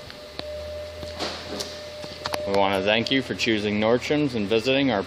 We want to thank you for choosing Nordstrom's and visiting our